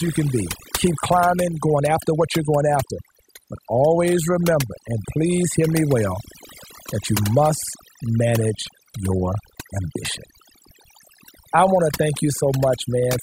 you can be. Keep climbing, going after what you're going after. But always remember, and please hear me well, that you must manage your ambition. I want to thank you so much, man,